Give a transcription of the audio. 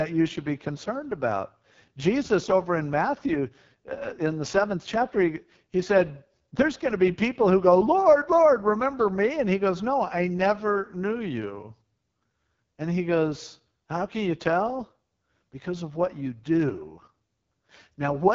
that you should be concerned about. Jesus, over in Matthew, uh, in the seventh chapter, he, he said, There's going to be people who go, Lord, Lord, remember me. And he goes, No, I never knew you. And he goes, How can you tell? Because of what you do. Now, what